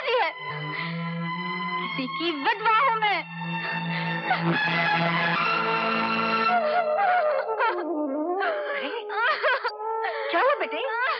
माजी है किसी की विधवा हूं मैं क्या हुआ बेटी